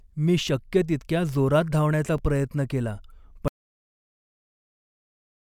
मी शक्य तितक्या जोरात धावण्याचा प्रयत्न केला पण